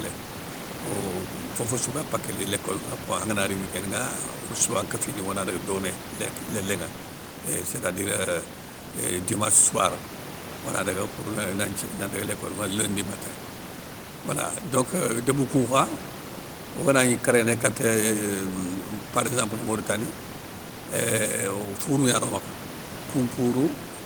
o fofossou ga bakéli lécolou nŋa bon angana ri wikénde nŋa ossouwa nkéfini, ona daga domé lénk lélé ŋa, éé séta dire dimasse soire, ona daga pour nanthi nandaga lécolou na ndaga lécolou ŋa lundi matin. Wala donc débou kou kha ogana gni kéréné, kate euuhhh par exemple mouritani, éuuuh fourou gna no makha koun mpourou,